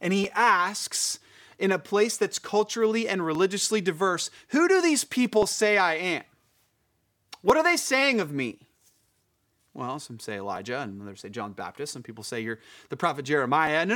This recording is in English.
and he asks, in a place that's culturally and religiously diverse, who do these people say I am? What are they saying of me? Well, some say Elijah, and others say John Baptist. Some people say you're the prophet Jeremiah. No,